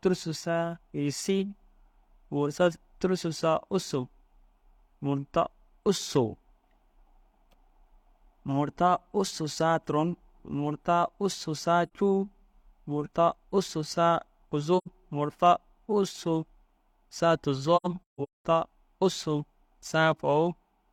tûrusu saa yîsii, murta ûssu. Murta ûssu saa turoni, murta ûssu saa cûu, murta ûssu saa aguzuu, murta ûssu saa fôu,